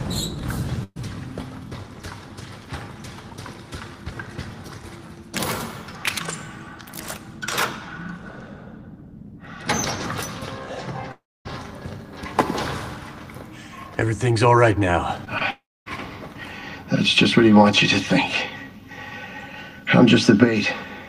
Everything's all right now. That's just what he wants you to think. I'm just the bait,